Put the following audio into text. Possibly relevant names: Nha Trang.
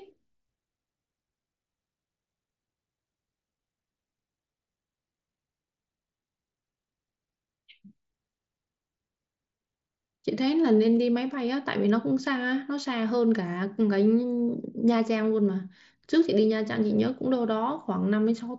Chị thấy là nên đi máy bay á, tại vì nó cũng xa, á, nó xa hơn cả cái Nha Trang luôn mà. Trước chị đi Nha Trang chị nhớ cũng đâu đó khoảng 5 đến 6